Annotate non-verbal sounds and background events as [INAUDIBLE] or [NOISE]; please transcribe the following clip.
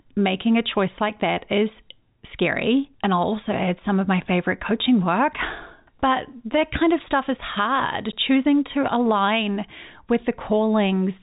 making a choice like that is scary. And I'll also add some of my favorite coaching work [LAUGHS] But that kind of stuff is hard. Choosing to align with the callings